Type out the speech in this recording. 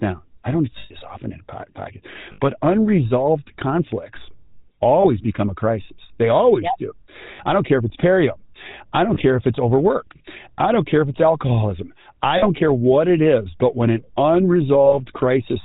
down. I don't say this often in a podcast, unresolved conflicts always become a crisis. They always yep. do. I don't care if it's perio. I don't care if it's overwork. I don't care if it's alcoholism. I don't care what it is. But when an unresolved crisis